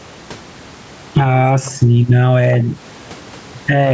Ah, sim, não, é. É,